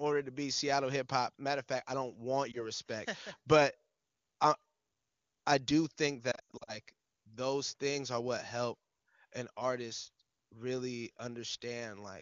order to be Seattle hip hop. Matter of fact, I don't want respect, but I I do think that like those things are what help an artist really understand like